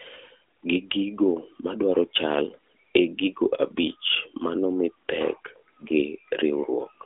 Gi gigo modwaro chal e gigo abich manomii pek gi riuruok